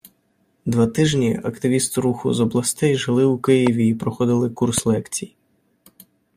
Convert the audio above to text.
Два тижні активісти Руху з областей жили у Києві і проходили курс лекцій.